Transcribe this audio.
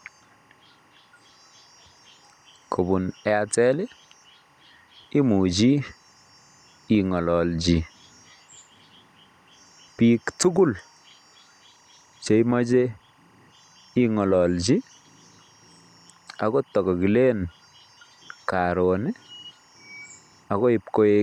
kobun Airtel imuche ingalalchi bik tugul cheimuche ingalalchi kakilel Karon akoik